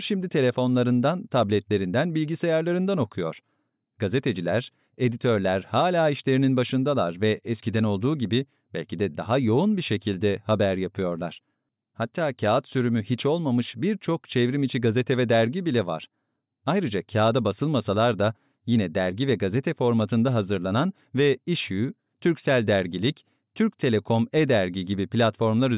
şimdi telefonlarından, tabletlerinden, bilgisayarlarından okuyor. Gazeteciler, editörler hala işlerinin başındalar ve eskiden olduğu gibi belki de daha yoğun bir şekilde haber yapıyorlar. Hatta kağıt sürümü hiç olmamış birçok çevrimiçi gazete ve dergi bile var. Ayrıca kağıda basılmasalar da yine dergi ve gazete formatında hazırlanan ve İşü, Türksel Dergilik, Türk Telekom E-Dergi gibi platformlar